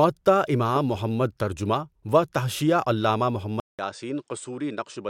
مُؤَطّا امام محمد ترجمہ و تحشیہ علامہ محمد یٰسین قصوری نقشبندی